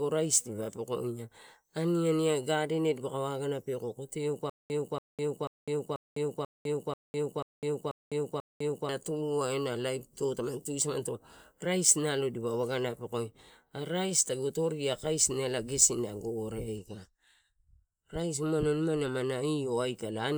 raisi dipa pekoia, aniani gardenia nalo dipaka waga peko, koteuka, amanatuai ena laip ito taman tusamanito, raisi naio dipa waga peko ia are tagu toria kaisina erae gesina gore aika, raisi umano mani amana aniani aikala